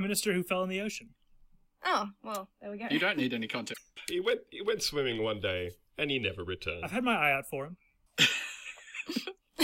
minister who fell in the ocean. Oh, well, there we go. You don't need any context. He went he went swimming one day and he never returned. I've had my eye out for him.